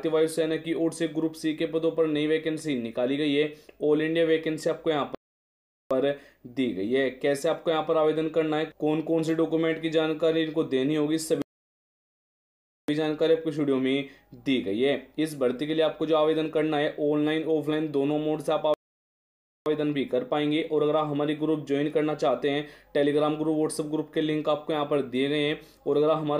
वायुसेना की ओर से ग्रुप सी के पदों पर नई वैकेंसी निकाली गई है ऑल इंडिया वैकेंसी आपको यहाँ पर दी गई है कैसे आपको यहाँ पर आवेदन करना है कौन कौन से डॉक्यूमेंट की जानकारी इनको देनी होगी सभी जानकारी आपको स्टूडियो में दी गई है इस भर्ती के लिए आपको जो आवेदन करना है ऑनलाइन ऑफलाइन दोनों मोड से आप आवेदन भी कर पाएंगे और अगर आप हमारी ग्रुप ज्वाइन करना चाहते हैं टेलीग्राम ग्रुप व्हाट्सअप ग्रुप के लिंक आपको यहाँ पर दिए गए हैं और अगर हमारा